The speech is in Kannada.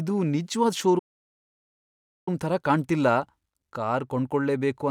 ಇದು ನಿಜ್ವಾದ್ ಷೋರೂಮ್ ಥರ ಕಾಣ್ತಿಲ್ಲ. ಕಾರ್ ಕೊಂಡ್ಕೊಳ್ಳೇಬೇಕು